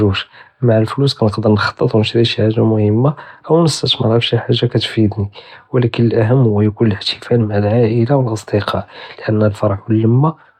מע אליפולוס נוקדר נכטט ונשري שי חאגה מומיה, או נסתמרה פי שי חאגה קטפידני ולקין אלאהמ הוא יכון אלאחתפל מעא אלאעילה ואלאסדקא ליאנא אלפארח ואלמה